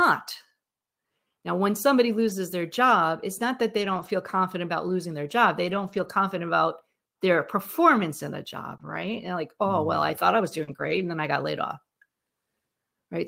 not. Now, when somebody loses their job, it's not that they don't feel confident about losing their job, they don't feel confident about their performance in the job, right? And like, oh, well, mm. I thought I was doing great and then I got laid off. Right.